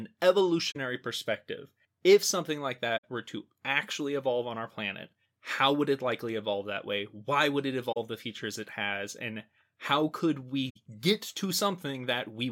evolutionary perspective. If something like that were to actually evolve on our planet, how would it likely evolve that way? Why would it evolve the features it has? And how could we get to something that we